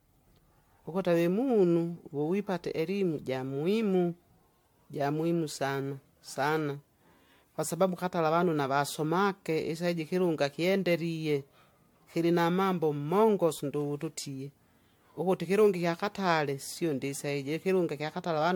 ukuta vemunu wuwipate elimu jimuimu, jamuimu sana sana, kwasababu katala avanu navasomage isaiji ikilunga kyendelie, kilinamabo mongosu ndututie. Ukuti ikilungi kyakatare sio ndisa iji, ikilungi kyakatare avanu